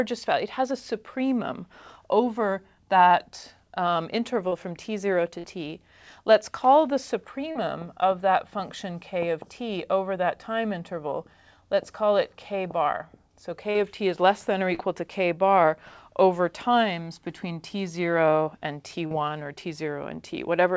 value, it has a supremum over that um, interval from t0 to t. Let's call the supremum of that function k of t over that time interval, let's call it k bar. So k of t is less than or equal to k bar over times between t0 and t1 or t0 and t, whatever